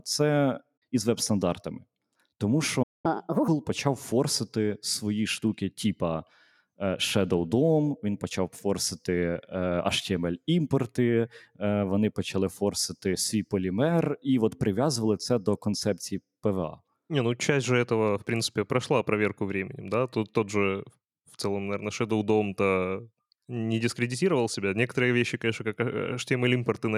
це із веб-стандартами. Тому що Google почав форсити свої штуки, типа е, Shadow DOM, він почав форсити е, HTML імпорти, е, вони почали форсити свій полімер, і от прив'язували це до концепції ПВА. Не, ну часть же этого, в принципе, прошла проверку временем, да? Тут тот же, в целом, наверное, Shadow Dome-то не дискредитировал себя. Некоторые вещи, конечно, как э, HTML импорты,